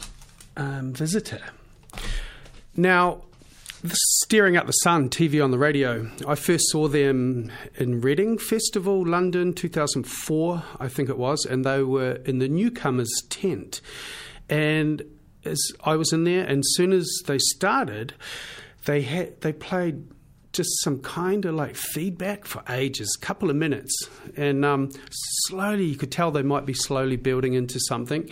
Um, Visitor. Now, Staring at the Sun, TV on the radio. I first saw them in Reading Festival, London, 2004, I think it was, and they were in the newcomers' tent. And as I was in there, and soon as they started, they had they played just some kind of like feedback for ages, couple of minutes, and um, slowly you could tell they might be slowly building into something.